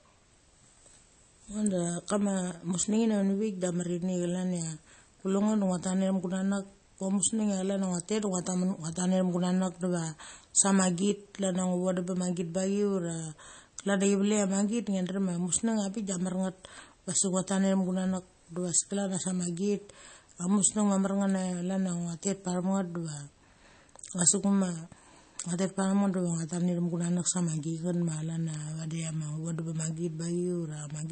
Ngo de kama museng ngini aveni vik de a mar ini chlan ia kule ngo de utha tet nacham guna nek. Gua museng chlan cha ngie tet ngia tat necham gunanek sa ma git klan cha ngu vondam bama git bachi ura, klan cha chi velek a magit ngia drem museng abik da a mar nget. Va sik ngua tat mechathem gunanek diva sik klan cha sa ma git. A museng ma mar nget chlan na ngua tet pacham nget diva a sik uma ngia tet pacham nget diva ngua tet necham gunanek sa ma ginet ma chlan vadi cha ma ngu vodam bama git bachi ura ma ngu vodam bama